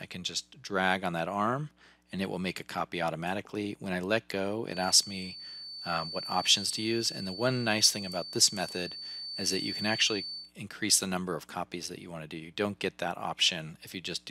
I can just drag on that arm, and it will make a copy automatically. When I let go, it asks me um, what options to use. And the one nice thing about this method is that you can actually increase the number of copies that you want to do. You don't get that option if you just